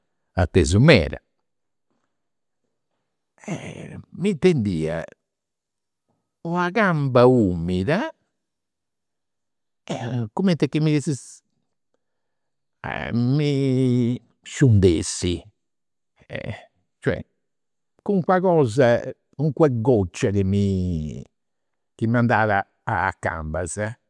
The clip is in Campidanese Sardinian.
atesu meda. M'intendia una camba umida, cumenti chi m'essint mi sciundessi, cioè calincuna cosa, calincuna goccia chi mi chi mi andat a cambas.